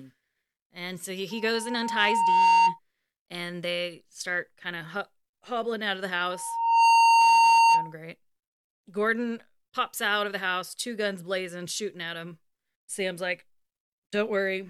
And so he goes and unties Dean, and they start kind of hobbling out of the house. Sam's not doing great. Gordon pops out of the house, two guns blazing, shooting at him. Sam's like, Don't worry,